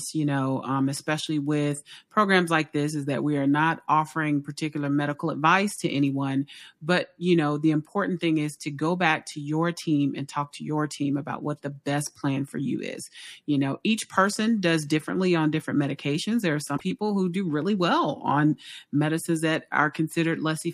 you know, um, especially with programs like this, is that we are not offering particular medical advice to anyone. But, you know, the important thing is to go back to your team and talk to your team about what the best plan for you is. You know, each person does differently on different medications. There are some people who do really well on on medicines that are considered less